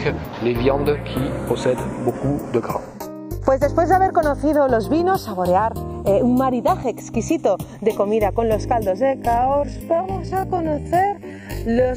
les viandes qui possèdent beaucoup de gras. Pues después de haber conocido los vinos, saborear eh, un maridaje exquisito de comida con los caldos de Cahors, vamos a conocer los